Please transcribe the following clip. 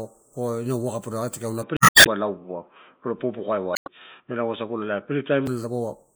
agunu uwaka podoi. Atiki auna pa laua palo, popo kaeu Ela wasagula freetime la dapaua,